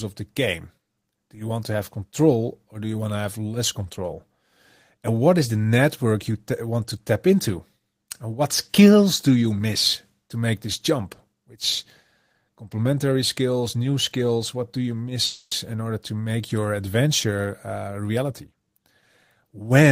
of the game, do you want to have control or do you want to have less control? And what is the network you want to tap into? And what skills do you miss to make this jump? Which complementary skills, new skills, what do you miss in order to make your adventure uh, reality? when